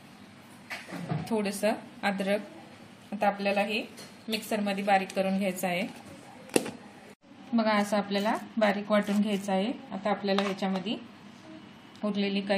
थोडंसं अद्रक आता आपल्याला हे मिक्सरमध्ये बारीक करून घ्यायचं आहे बघा असं आपल्याला बारीक वाटून घ्यायचं आहे आता आपल्याला ह्याच्यामध्ये उरलेली